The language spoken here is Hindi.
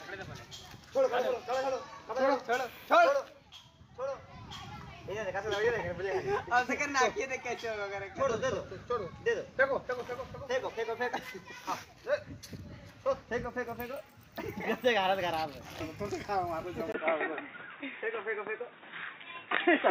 छोड़ो छोड़ो छोड़ो छोड़ो छोड़ो छोड़ो ये देखा से लगे देख मुझे अब से करना आके देख कैसे होगा कर छोड़ो दे दो छोड़ो दे दो फेंको फेंको फेंको फेंको फेंको फेंको हां फेंको फेंको फेंको गधे का हालत खराब है तो तो खाओ मारो जब खाओ फेंको फेंको फेंको